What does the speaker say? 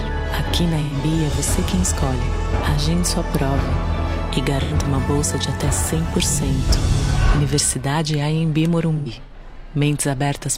Aqui na EMB é você quem escolhe. Agende sua prova e garanta uma bolsa de até 100%. Universidade AMB Morumbi. Mentes abertas